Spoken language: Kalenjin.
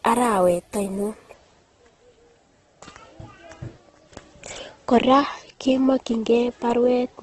arawet oinon . Koraa kemokingee baruet